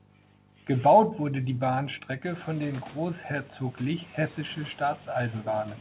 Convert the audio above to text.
Gebaut wurde die Bahnstrecke von den Großherzoglich Hessische Staatseisenbahnen.